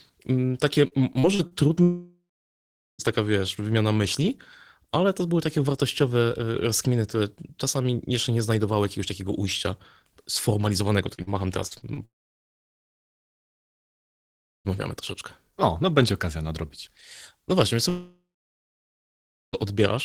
mm, takie może trudne jest taka, wiesz, wymiana myśli, ale to były takie wartościowe e, rozkminy, które czasami jeszcze nie znajdowały jakiegoś takiego ujścia sformalizowanego. Tutaj macham teraz porozmawiamy troszeczkę. O, no będzie okazja nadrobić. No właśnie, więc odbierasz,